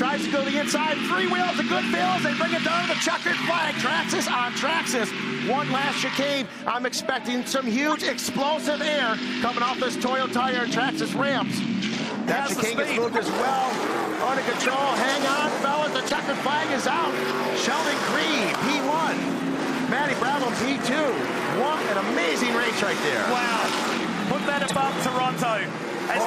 tries to go to the inside. Three wheels and good fills. They bring it down to the checkered flag. Traxxas on Traxxas. One last chicane. I'm expecting some huge explosive air coming off this Toyo tire and Traxxas ramps. Dacha King gets moved as well. Under control. Hang on, fellas. The checkered flag is out. Sheldon Creed, P1. Matty Brownell, P2. What an amazing race right there. Wow. Put that above Toronto as oh.